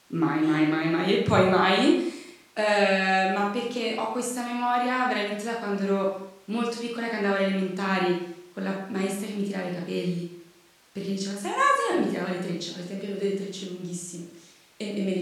mai, mai, mai, mai e poi mai, eh, ma perché ho questa memoria veramente da quando ero molto piccola che andavo alle elementari, con la maestra che mi tirava i capelli perché diceva sei un asino e mi tirava le trecce, al tempo avevo delle trecce lunghissime e, e me le